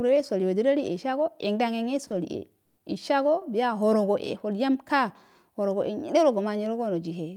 yawe saligu wedədo li eshasi yengdan yesd e shaso yangdan yesodi e shaso biya noroso e hol yanka. horoso e nyile rogu ma nojehe